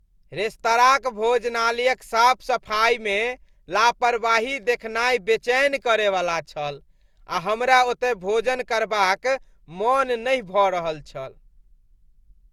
रेस्तराँक भोजनालयक साफ सफाइमे लापरवाही देखनाय बेचैन करयवला छल आ हमरा ओतय भोजन करबाक मन नहि भऽ रहल छल।